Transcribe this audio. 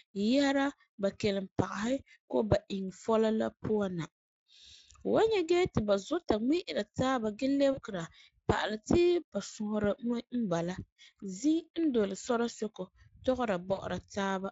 yesera ba kelimpagesi koo ba infoola la puan na. Hu nyɛ gee ti ba zɔta ŋmɛ'ɛra taaba gee lɛbegera pa'alɛ tii ba sɔheri me n bala. Zim n doli sɔrɔsɛko tɔgera bɔ'ɔra taaba